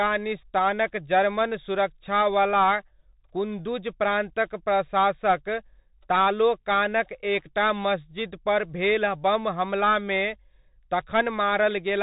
अफगानिस्तानक German सुरक्षा वला कुंदुज प्रान्तक प्रशासक तालोकानक एकटा मस्जिद पर भेल बम हमलामे तखन मारल